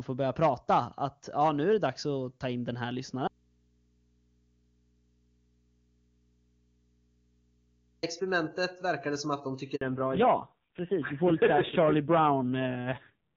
får börja prata. Att ja, nu är det dags att ta in den här lyssnaren i experimentet verkar det som att de tycker det är en bra idé. Ja, precis. Vi får lite så Charlie Brown-gifs